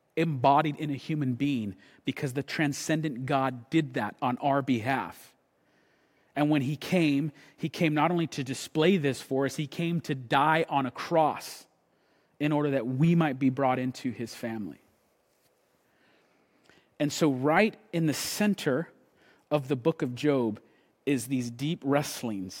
embodied in a human being, because the transcendent God did that on our behalf. And when he came, he came not only to display this for us, he came to die on a cross in order that we might be brought into his family. And so, right in the center of the book of Job is these deep wrestlings